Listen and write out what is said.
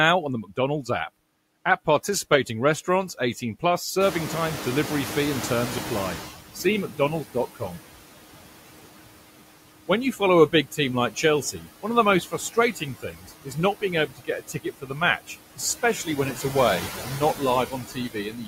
now on the McDonald's app. At participating restaurants, 18 plus, serving times, delivery fee, and terms apply. See McDonald's.com. When you follow a big team like Chelsea, one of the most frustrating things is not being able to get a ticket for the match, especially when it's away and not live on TV in